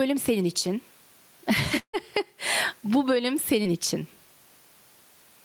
bölüm senin için. bu bölüm senin için.